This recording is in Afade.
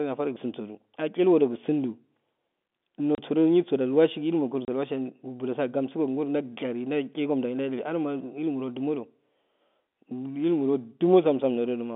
nafar gtsom soju acheiwojo kusun ju nor sojo nirsoje ilwashi illumuko rowashi bulosakemsu gori nan jali nan chegomda nadd liajama a llumu nojjum ojo ill ilomu nojumo samsam nojojoma